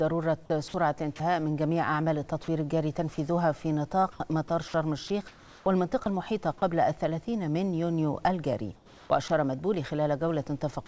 ضرورة سرعة الانتهاء من جميع أعمال التطوير الجاري تنفيذها في نطاق مطار شرم الشيخ والمنطقة المحيطة قبل الثلاثين من يونيو الجاري وأشار مدبولي خلال جولة تفقدية